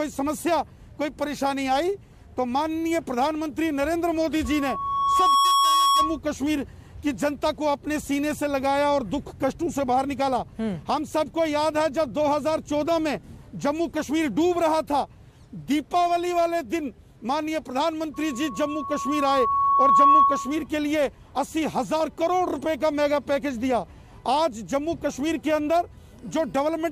कोई समस्या कोई परेशानी आई तो माननीय प्रधानमंत्री नरेंद्र मोदी जी ने सबसे पहले जम्मू कश्मीर कि जनता को अपने सीने से लगाया और दुख कष्टों से बाहर निकाला हम्म। हम सबको याद है जब 2014 में जम्मू कश्मीर डूब रहा था दीपावली वाले दिन माननीय प्रधानमंत्री जी जम्मू कश्मीर आए और जम्मू कश्मीर के लिए अस्सी हजार करोड़ रुपए का मेगा पैकेज दिया आज जम्मू कश्मीर के अंदर जो डेवलपमेंट